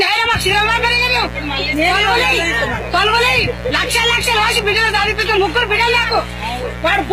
ఏమో క్షీరమాకలేదు కొలువులు లక్ష లక్షలు రాసి బిడ్డలు చదివించు ముగ్గురు బిడ్డలు నాకు వాడు